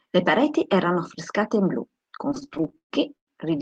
Le pareti erano affrescate in blu, con stucchi,